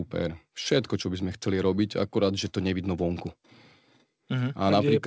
super. Všetko, čo by sme chceli robiť, akurát, že to nevidno vonku. Uh-huh. A, a, napríklad...